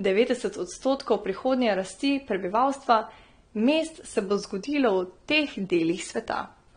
Devetdeset odstotkov prihodnje rasti prebivalstva mest se bo zgodilo v teh delih sveta.